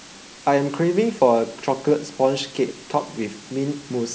I am craving for a Chocolate Sponge Cake Topped with Mint Mousse